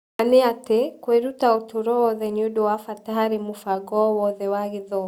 Ma nĩ atĩ, kwĩruta ũtũũro wothe nĩ ũndũ wa bata harĩ mũbango o wothe mwega wa gĩthomo.